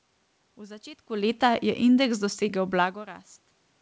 V začetku leta je indeks dosegel blago rast.